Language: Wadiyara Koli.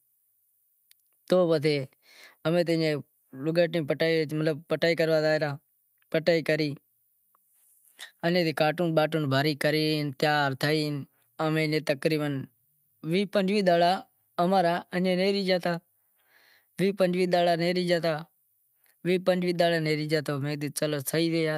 ٹل سل کرے انے تھی آیا اماں رے سیٹھ نو فون آیو، تمیں آیو بادام رے باغ میں۔